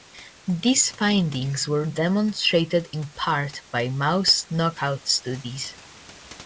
These findings were demonstrated in part by mouse "knockout" studies.